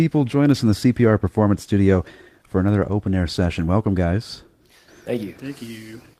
People join us in the CPR Performance Studio for another open air session. Welcome, guys. Thank you. Thank you.